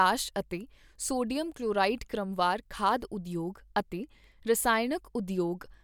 potash ਅਤੇ sodium chloride ਕ੍ਰਮਵਾਰ ਖਾਦ ਉਦਯੋਗ ਅਤੇ ਰਸਾਇਣਕ ਉਦਯੋਗ